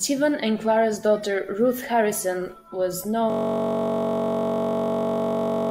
Stephen and Clara's daughter Ruth Harrison was known rights.